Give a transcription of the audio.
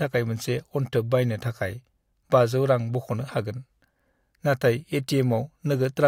थाखाय मोनसे अनथोब बायनो थाखाय 500 रां बख'नो हागोन, नाथाय ए.टि.एम.आव नोगोद